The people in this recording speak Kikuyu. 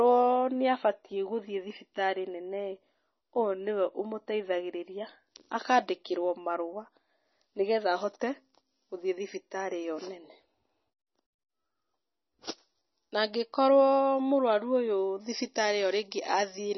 nĩ abatiĩ gũthiĩ thibitarĩ nene rĩ, ũyũ nĩwe ũmũteithagĩrĩria, akandĩkĩrwo marũa, nĩgetha ahote gũthiĩ thibitarĩ ĩyo nene. Na angĩkorwo mũrwaru ũyũ thibitarĩ ĩyo rĩngĩ athiĩ